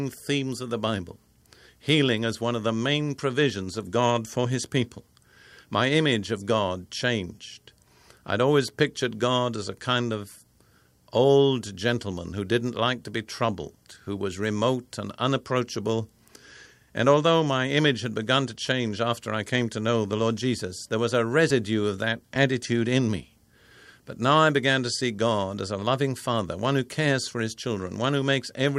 themes of the Bible. Healing is one of the main provisions of God for His people my image of God changed. I'd always pictured God as a kind of old gentleman who didn't like to be troubled, who was remote and unapproachable. And although my image had begun to change after I came to know the Lord Jesus, there was a residue of that attitude in me. But now I began to see God as a loving father, one who cares for his children, one who makes every